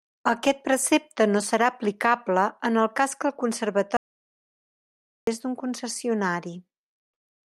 Aquest precepte no serà aplicable en el cas que el conservatori través d'un concessionari.